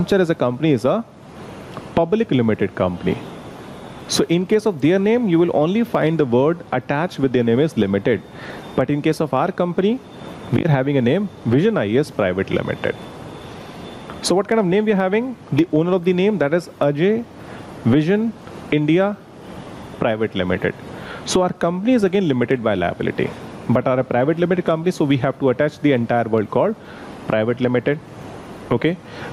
as a company is a public limited company. So in case of their name, you will only find the word attached with their name is limited. But in case of our company, we are having a name Vision IAS Private Limited. So what kind of name we are having? The owner of the name that is Ajay Vision India Private Limited. So our company is again limited by liability, but are a private limited company, so we have to attach the entire word called private limited. Okay.